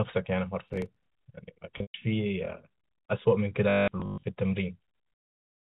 نفسك يعني حرفيا يعني ما كانش فيه أسوأ من كده يعني في في التمرين